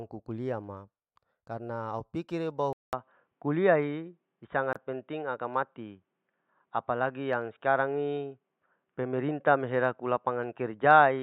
bangku kulia ma, karna au pikir bahwa kulia'i sangat penting akang mati, apa lagi yang skarang i pemerintah menghirauk lapangan kerja